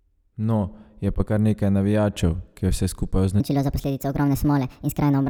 No, je pa kar nekaj navijačev, ki je vse skupaj označilo za posledico ogromne smole in skrajno